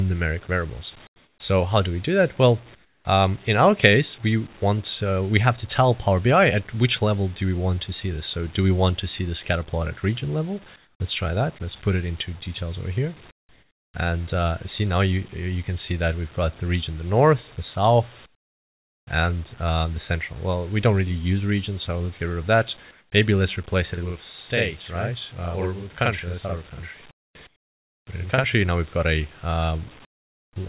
non-numeric variables. So how do we do that? Well, um, in our case, we want uh, we have to tell Power BI at which level do we want to see this. So do we want to see the scatter plot at region level? Let's try that. Let's put it into details over here. And uh, see now you you can see that we've got the region, the north, the south, and uh, the central. Well, we don't really use region, so let's get rid of that. Maybe let's replace it with state, right? Uh, or with country. Let's start with country. Put in country. Now we've got a uh,